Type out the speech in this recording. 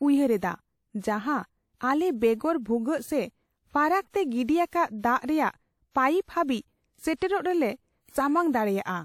ᱩᱭᱦᱟᱹᱨᱮᱫᱟ ᱡᱟᱦᱟᱸ ᱟᱞᱮ ᱵᱮᱜᱚᱨ ᱵᱷᱩᱜᱟᱹᱜ ᱥᱮ ᱯᱷᱟᱨᱟᱠ ᱛᱮ ᱜᱤᱰᱤ ᱟᱠᱟᱫ ᱫᱟᱜ ᱨᱮᱭᱟᱜ ᱯᱟᱭᱤᱯ ᱦᱟᱹᱵᱤᱡᱽ ᱥᱮᱴᱮᱨᱚᱜ ᱨᱮᱞᱮ ᱥᱟᱢᱟᱝ ᱫᱟᱲᱮᱭᱟᱜᱼᱟ